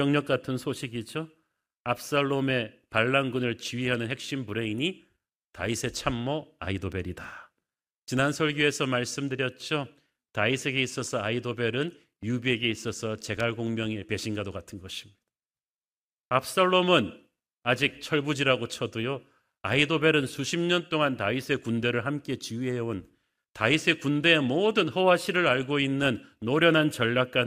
같은 소식이죠. 압살롬의 반란군을 지휘하는 핵심 브레인이 다윗의 참모 아이도벨이다. 지난 설교에서 말씀드렸죠. 다윗에게 있어서 아이도벨은 유비에게 있어서 제갈공명의 배신가도 같은 것입니다. 압살롬은 아직 철부지라고 쳐도요. 아이도벨은 수십 년 동안 다윗의 군대를 함께 지휘해온 다윗의 군대의 모든 허와실을 알고 있는 노련한 전략가인데